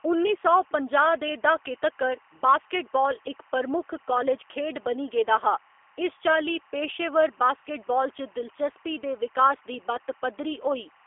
उन्नी सौ पंजाह्‌ दे द्हाके तक्कर, बास्केटबाल इक प्रमुख कालेज खेढ बनी गेदा हा, इस चाल्ली पेशेवर बास्केटबाल च दिलचस्पी दे विकास दी बत्त पद्धरी होई।